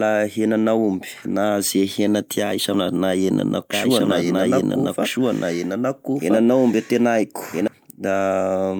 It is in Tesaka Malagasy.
henan'aomby na izay hena tia aisy enazy na henana kisoa na henan'akoho fa henan'aomby e tena haiko! da